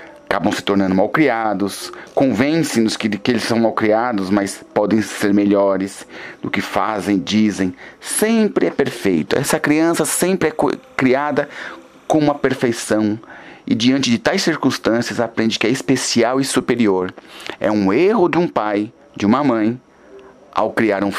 acabam se tornando malcriados, convencem-nos que, que eles são malcriados, mas podem ser melhores do que fazem, dizem. Sempre é perfeito. Essa criança sempre é criada com uma perfeição e diante de tais circunstâncias aprende que é especial e superior. É um erro de um pai, de uma mãe, ao criar um